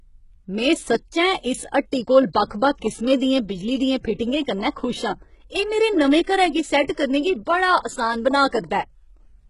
में सच्चैं इस हट्टी कोल बक्ख बक्ख किसमें दियें बिजली दियें फिटिंगें कन्नै खुश आं। एह् मेरे नमें घरै गी सैट्ट करने गी बड़ा असान बनाऽ करदा ऐ।